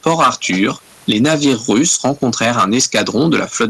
Port-Arthur les navires russes rencontrèrent un escadron de la flotte